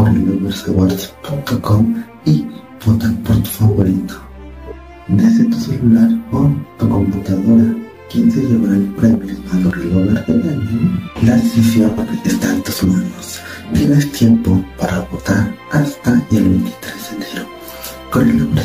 www.goriloversawards.com y vota por tu favorito. Desde tu celular o tu computadora, quien se llevará el premio al rigor del año? La decisión está en tus manos. Tienes tiempo para votar hasta el 23 de enero. Con el